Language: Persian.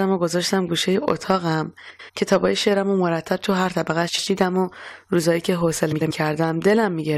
و گذاشتم گوشه اتاقم کتابای شعرم و مرتب تو هر طبقش چیدم و روزایی که حوصله میکردم دلم میگرفت